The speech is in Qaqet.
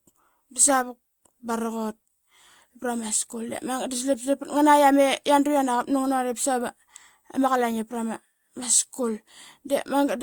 ba savuk baraqot vrama school. Da slap slap slap pat ngana yami yandra yana qavap na nganut ip sama qalain ip school. De magat